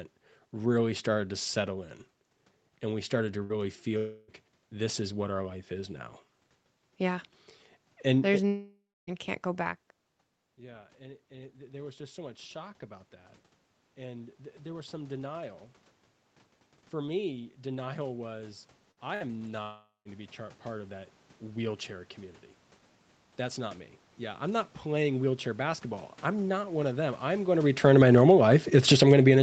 really started to settle in and we started to really feel like this is what our life is now yeah and there's no can't go back yeah, and, and it, there was just so much shock about that, and th- there was some denial. For me, denial was I am not to be part of that wheelchair community. That's not me. Yeah, I'm not playing wheelchair basketball. I'm not one of them. I'm going to return to my normal life. It's just I'm going to be in a